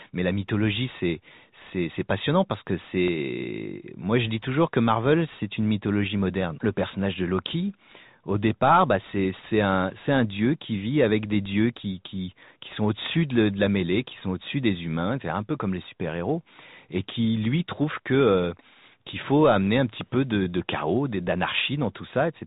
mais la mythologie, c'est c'est passionnant parce que c'est, moi je dis toujours que Marvel, c'est une mythologie moderne. Le personnage de Loki, au départ, bah, c'est un, un dieu qui vit avec des dieux qui, qui, qui sont au-dessus de, la mêlée, qui sont au-dessus des humains, c'est un peu comme les super-héros, et qui, lui, trouve que... Euh, qu'il faut amener un petit peu de, chaos, d'anarchie dans tout ça, etc.